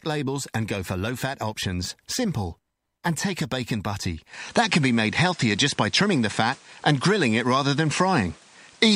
labels and go for low fat options. Simple. And take a bacon butty. That can be made healthier just by trimming the fat and grilling it rather than frying.